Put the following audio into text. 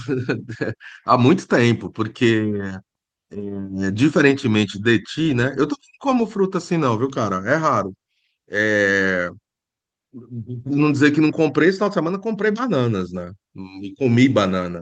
há muito tempo, porque é, diferentemente de ti, né? Eu também não como fruta assim não, viu, cara? É raro. É, não dizer que não comprei, esse final de semana eu comprei bananas, né? E comi banana.